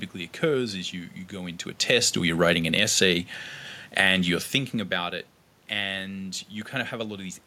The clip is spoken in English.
typically occurs is you you go into a test or you're writing an essay and you're thinking about it and you kind of have a lot of these